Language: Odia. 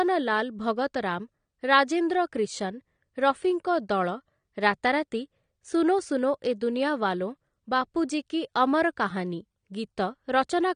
ହୁସନଲାଲ ଭଗତରାମ ରାଜେନ୍ଦ୍ର କ୍ରିଶନ୍‌ ରଫିଙ୍କ ଦଳ ରାତାରାତି 'ସୁନୋ ସୁନୋ ଏ ଦୁନିଆୱାଲୋଁ, ବାପୁଜୀ କି ଅମର କାହାନୀ' ଗୀତ ରଚନା